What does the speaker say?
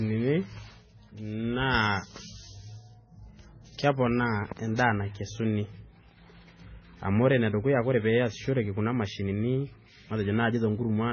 mashinini, naa, keponaa endaa naikesuni. Amu wore enedukuya wore pee easishoreki kuna mashinini matejo naai tenkurma